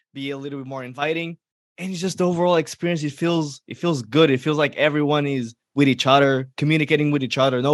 be a little bit more inviting. And it's just overall experience. It feels it feels good. It feels like everyone is with each other, communicating with each other. No